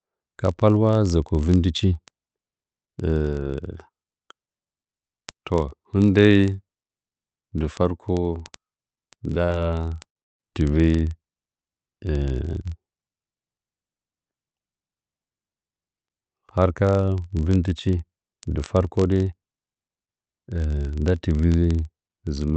ka alwa zoko uɨndiai to hindai ndɨ farko nda tɨvi harka vindɨchi farkor dei nda tivi zɨmɚ